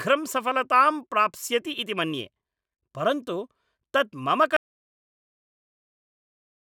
सफलतां प्राप्स्यति इति मन्ये, परन्तु तत् मम